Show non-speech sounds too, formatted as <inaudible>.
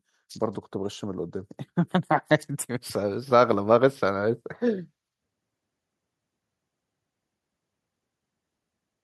برضه كنت بغش من اللي قدامي <laughs> أنا عادي مش مش هغلب أغش أنا عادي